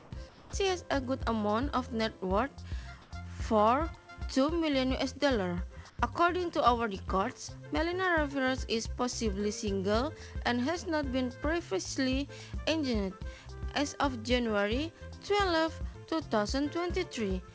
She has a good amount of net worth for 2 million US dollar. According to our records, Melina Ramirez is possibly single and has not been previously engaged as of January 12, 2023.